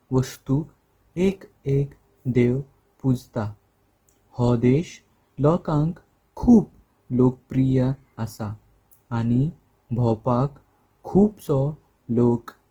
वस्तुंक एक एक देव पुजता। हो देश लोकांक खूप लोकप्रिय आसा आनि भावपाक खूबसो लोक